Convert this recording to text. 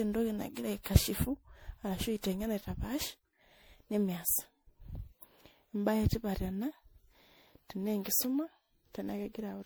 entoki nagira aikashifu ashu amegira aitapaaash nemeas embae etipat ena tanaa enkisuma egira